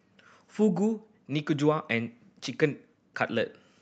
Fugu Nikujaga and Chicken Cutlet